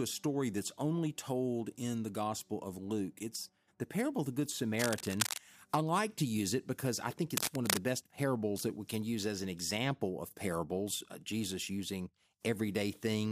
a story that's only told in the gospel of Luke. It's the parable of the Good Samaritan. I like to use it because I think it's one of the best parables that we can use as an example of parables. Uh, Jesus using everyday things